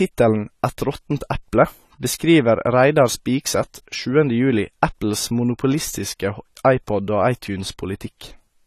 tittelen «Et råttent eple» beskriver Reidar Spigseth 7. juli Apples monopolistiske iPod- og iTunes-politikk.